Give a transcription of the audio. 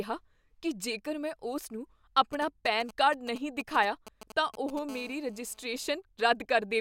ਕਿਹਾ ਕੀ ਜੇਕਰ ਮੈਂ ਉਸ ਨੂੰ ਆਪਣਾ ਪੈਨਕਾਰਡ ਨਹੀਂ ਦਿਖਾਇਆ, ਤਾਂ ਉਹ ਮੇਰੀ ਰਜਿਸਟ੍ਰੇਸ਼ਨ ਰੱਦ ਕਰ